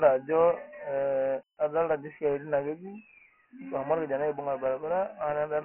Ajo siatin ake etii ehomo orkijanai aibung orbaribara adolita enkae